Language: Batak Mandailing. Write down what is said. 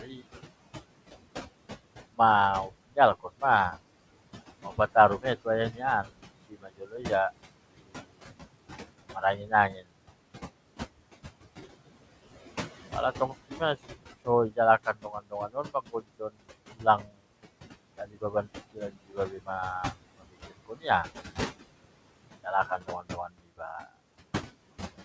mau tinggalkon ma mau pataru ma ia tu ayak nia an, isi majolo ia marangin-angin, inmantong pala so ijalakan dongan-dongan i maro mangalihkan boban niba mamikirkon ia, ijalakan dongan-dongan niba